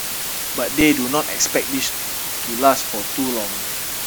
but they do not expect this to last for too long